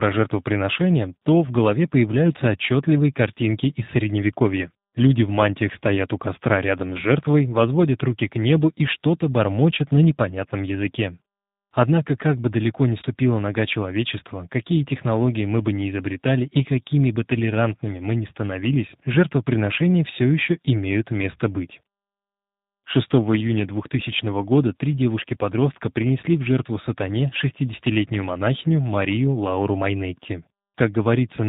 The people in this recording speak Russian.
про жертвоприношение, то в голове появляются отчетливые картинки из Средневековья. Люди в мантиях стоят у костра рядом с жертвой, возводят руки к небу и что-то бормочат на непонятном языке. Однако, как бы далеко ни ступила нога человечества, какие технологии мы бы не изобретали и какими бы толерантными мы ни становились, жертвоприношения все еще имеют место быть. 6 июня 2000 года три девушки-подростка принесли в жертву сатане 60-летнюю монахиню Марию Лауру Майнетти. Как говорится